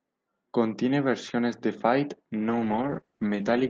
Contiene versiones de Faith No More, Metallica,